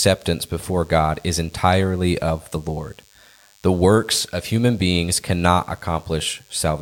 acceptance before God is entirely of the Lord. The works of human beings cannot accomplish salvation.